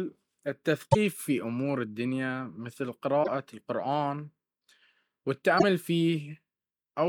التثقيف في أمور الدنيا مثل قراءة القرأن والتأمل فيه أو